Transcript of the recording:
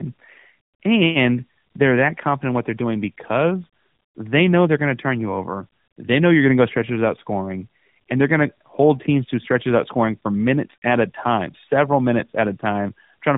And they're that confident what they're doing because they know they're going to turn you over. They know you're going to go stretches out scoring, and they're going to hold teams to stretches out scoring for minutes at a time, several minutes at a time. I'm trying to